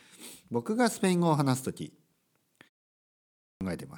僕がスペイン語を話す時えてま